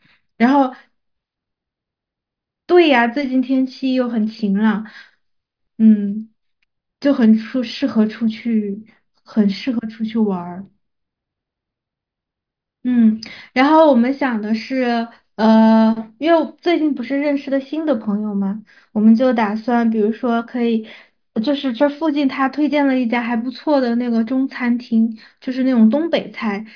然后对呀，最近天气又很晴朗，嗯，就很出适合出去，很适合出去玩儿。嗯，然后我们想的是，呃，因为我最近不是认识了新的朋友嘛，我们就打算，比如说可以，就是这附近他推荐了一家还不错的那个中餐厅，就是那种东北菜，